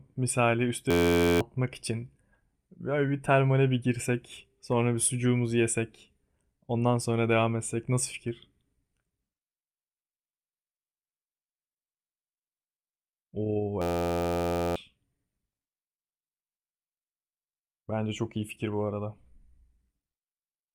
misali üstlerimizden atmak için böyle bir termale bir girsek, sonra bir sucuğumuzu yesek, ondan sonra devam etsek nasıl fikir? Oo, var. Bence çok iyi fikir bu arada.